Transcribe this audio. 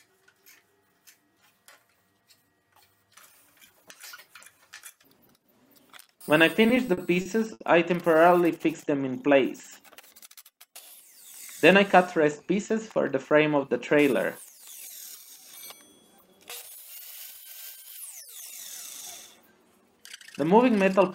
When I finish the pieces, I temporarily fix them in place. Then I cut rest pieces for the frame of the trailer. The moving metal